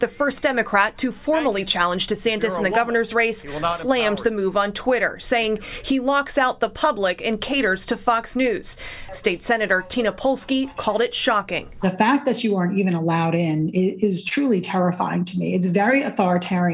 the first Democrat to formally challenge DeSantis in the governor's race, slammed the move on Twitter, saying he locks out the public and caters to Fox News. State Senator Tina Polsky called it shocking. The fact that you aren't even allowed in is, truly terrifying to me. It's very authoritarian.